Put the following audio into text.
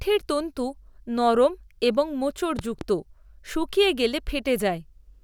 কাঠের তন্ত্ত নরম, এবং মোচড়যুক্ত, শুকিয়ে গেলে ফেটে যায়